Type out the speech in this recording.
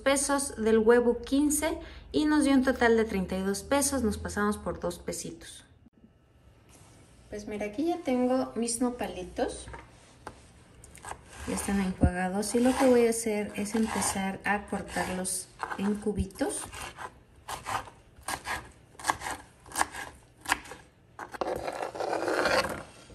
pesos, del huevo 15 y nos dio un total de 32 pesos, nos pasamos por 2 pesitos. Pues mira, aquí ya tengo mis nopalitos ya están enjuagados y lo que voy a hacer es empezar a cortarlos en cubitos